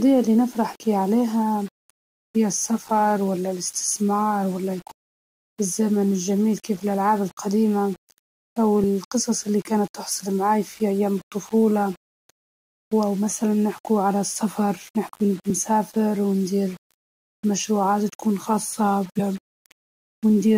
نتكلم عن السفر، وتطوير الذات، ومرات الموضة والكتب اللي نقرأها، وأحيانا عن السفر، و أحيانا عن ال